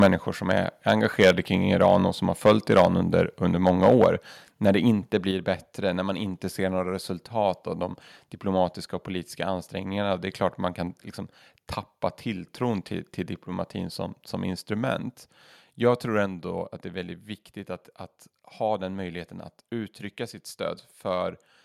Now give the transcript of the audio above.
människor som är engagerade kring Iran och som har följt Iran under, under många år. När det inte blir bättre, när man inte ser några resultat av de diplomatiska och politiska ansträngningarna. Det är klart man kan liksom tappa tilltron till, till diplomatin som, som instrument. Jag tror ändå att det är väldigt viktigt att, att ha den möjligheten att uttrycka sitt stöd för